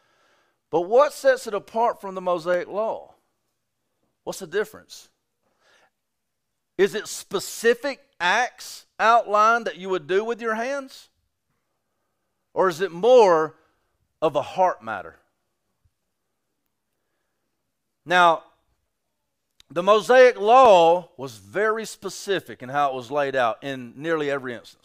But what sets it apart from the Mosaic law? What's the difference? Is it specific acts outlined that you would do with your hands? Or is it more of a heart matter? Now, the Mosaic law was very specific in how it was laid out in nearly every instance.